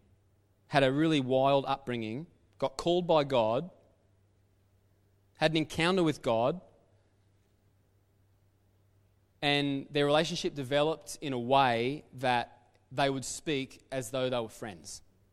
had a really wild upbringing, got called by God had an encounter with God, and their relationship developed in a way that they would speak as though they were friends.